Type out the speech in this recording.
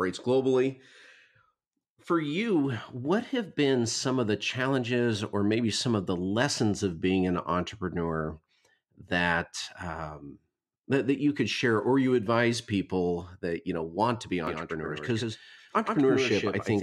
operates globally. For you, what have been some of the challenges, or maybe some of the lessons of being an entrepreneur that um, that, that you could share, or you advise people that you know want to be entrepreneurs? Because entrepreneurship, I think,